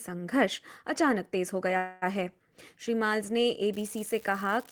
संघर्ष अचानक तेज हो गया है श्री माल्स ने एबीसी से कहा कि ये अब